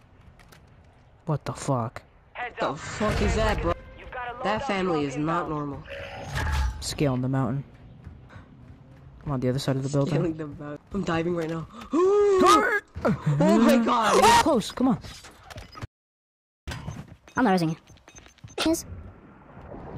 What the fuck? the fuck is that, bro? That family is not normal. Scaling the mountain on the other side of the building. The I'm diving right now. oh my god! you close, come on. I'm not raising you. Yes.